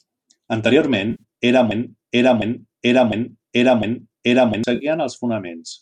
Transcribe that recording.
Anteriorment era seguien els fonaments.